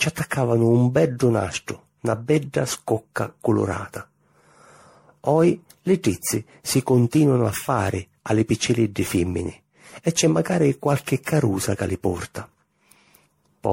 ci attaccàvanu un beddu nastru, na bedda scocca culurata. Oji li trizzi si cuntìnuanu a fari a li picciriddi fìmmini e c'è macari qualchi carusa ca li porta.